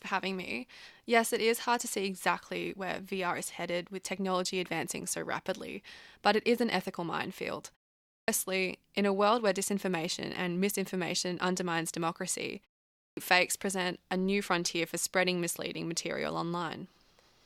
for having me. Yes, it is hard to see exactly where VR is headed with technology advancing so rapidly, but it is an ethical minefield. Firstly, in a world where disinformation and misinformation undermines democracy, deepfakes present a new frontier for spreading misleading material online.